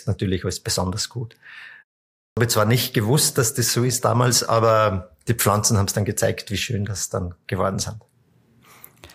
natürlich alles besonders gut. habe ich zwar nicht gewusst, dass das so ist damals, aber die Pflanzen haben es dann gezeigt, wie schön das dann geworden sind.